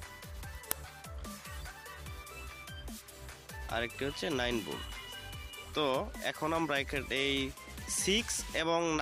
আরেকটি হচ্ছে nine board তো এখন আমরা এই সিক্স এবং